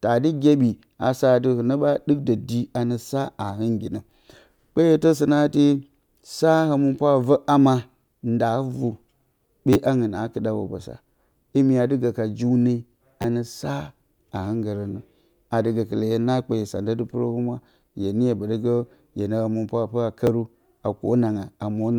taadɨ gyebi asa dɨ hɨnǝ ɓa ɗik dye anǝsa a hɨnginǝ kpeyǝtǝ sa hǝmɨnpwa a vǝ ama nda vu bǝ hubosa imi adɨ gǝ ka jiune adɨ gǝkɨlǝ hye na kpesa ndǝ dɨ pɨrǝ hǝmwa hǝmɨnpwa a pɨra kǝru a kǝnaga amunu